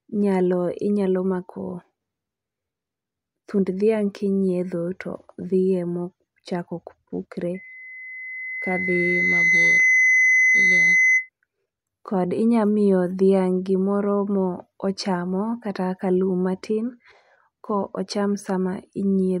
nyalo inyalo mako thund dhiang' kinyiedho to dhiye ma chak ok pukre ka dhi mabor gi dhiang' Kod inya miyo dhiang' gimoro mo ochamo kata ka lum matin ko ocham sama onyiedho